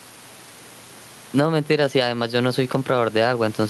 No, mentira, sí, además yo no soy comprador de agua, entonces